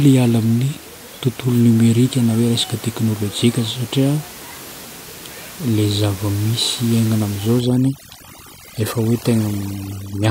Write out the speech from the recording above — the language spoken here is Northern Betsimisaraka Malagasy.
ilay hiala amin'ny tontolo nomerika na hoe resaka teknôlôjika satria ilay zava-misy iainana amin'izao zagny efa hoe tegna